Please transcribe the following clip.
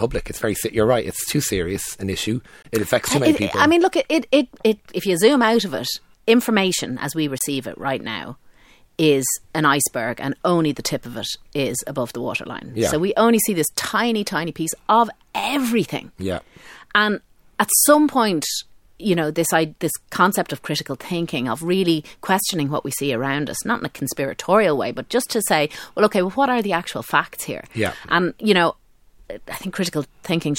public. It's very, you're right, it's too serious an issue. It affects too many it, people. I mean, look, it, it, it, if you zoom out of it, information as we receive it right now is an iceberg and only the tip of it is above the waterline. Yeah. So we only see this tiny, tiny piece of everything. Yeah. And at some point, you know, this I, this concept of critical thinking, of really questioning what we see around us, not in a conspiratorial way, but just to say, well, okay, well, what are the actual facts here? Yeah. And, you know, I think critical thinking